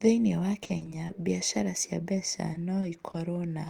Thĩinĩ wa Kenya, biacara cia mbeca no ikorũo na: